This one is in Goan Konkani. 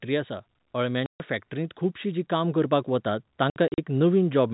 आसा, अळम्यांच्या फॅक्टरींत खुबशीं जीं काम करपाक वतात, तांकां एक नवीन जॉब